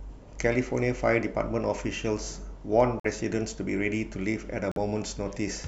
California fire department officials warned residents to be ready to leave at A moment's notice